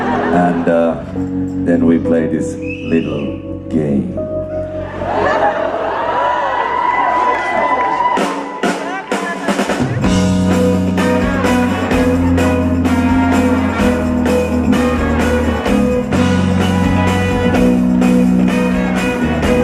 And uh, then we play this little game.